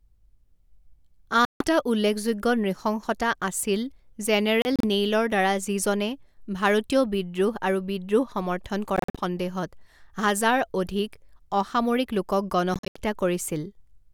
আন এটা উল্লেখযোগ্য নৃশংসতা আছিল জেনেৰেল নেইলৰ দ্বাৰা যিজনে ভাৰতীয় বিদ্ৰোহ আৰু বিদ্ৰোহ সমৰ্থন কৰাৰ সন্দেহত হাজাৰ অধিক অসামৰিক লোকক গণহত্যা কৰিছিল।